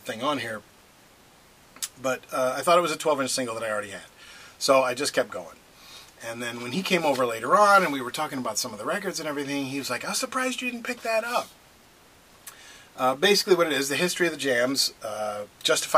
thing on here. But uh, I thought it was a 12 inch single that I already had. So I just kept going. And then when he came over later on and we were talking about some of the records and everything, he was like, I'm surprised you didn't pick that up. Uh, basically, what it is the history of the jams, uh, justified